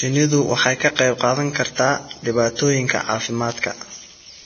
Shinnidu waxay ka qayb qaadan kartaa dhibaatooyinka caafimaadka.